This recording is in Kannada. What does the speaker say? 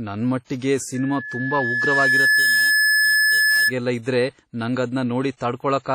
ನನ್ಮಟ್ಟಿಗೆ ಸಿನ್ಮಾ ತುಂಬಾ ಉಗ್ರವಾಗಿರತ್ತೇನೋ ಮತ್ತೆ ಹಾಗೆಲ್ಲ ಇದ್ರೆ ನಂಗದ್ನ ನೋಡಿ ತಡ್ಕೊಳಕ್ಕಾಗಲ್ಲ